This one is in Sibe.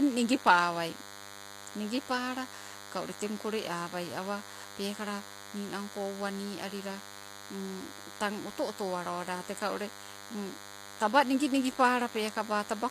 teng nigipawai. Nigipala ka ule teng kole awai, awa pekala ninanko uwani alila, tang oto oto waloda teka ule. Taba nigi nigi pala peekaba taba